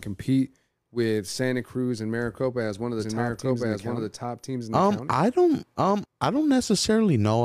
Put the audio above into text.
compete? with Santa Cruz and Maricopa as one of the top teams in the county? Um, I don't, I don't necessarily know.